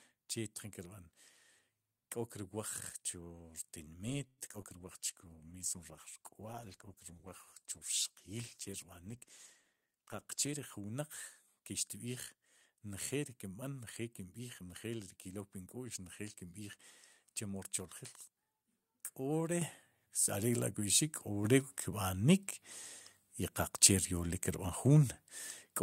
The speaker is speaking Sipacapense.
che tjin kir b'aan, k'o kirwaaj chu ri rtin miit k'o kir waaj chu mismo rajk'wa'l k'o kir waaj chu rxqiil, che rb'anik, qaqche re jun wnaq, ke xtb'iij, njeel ri kin b'aan njeel ri kin b'iij, njeel ri klow pun k'u'x njeel kin b'iij chemo rchojil, k'ore'se are'la'kb'i'xik, k'o re'kb'anik i qaqchee ryolik kir b'aan juun,